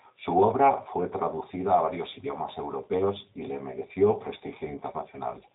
Su obra fue traducida a varios idiomas europeos y le mereció prestigio internacional.